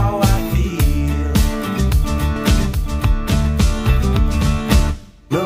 I feel. No,